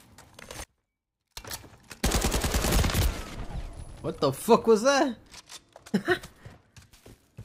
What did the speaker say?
What the fuck was that?